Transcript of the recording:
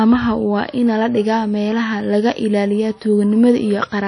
Haamaha waa in la dhigaa meelaha laga ilaalinayo tuuganimada iyo